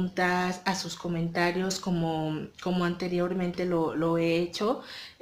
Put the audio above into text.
preguntas, a sus comentarios, como, como anteriormente lo, lo he hecho,